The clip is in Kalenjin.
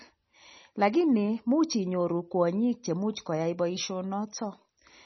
lakini much inyoru kwonyik chemuch koyai boishonoto